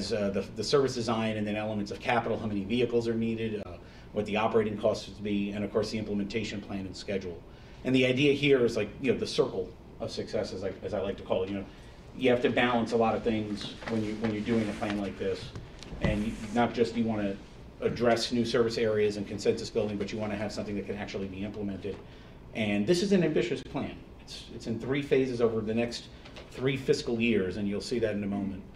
uh, the the service design and then elements of capital, how many vehicles are needed, uh, what the operating costs would be, and of course the implementation plan and schedule. And the idea here is like you know the circle of success, as I as I like to call it. You know, you have to balance a lot of things when you when you're doing a plan like this and not just you want to address new service areas and consensus building, but you want to have something that can actually be implemented. And this is an ambitious plan. It's, it's in three phases over the next three fiscal years, and you'll see that in a moment.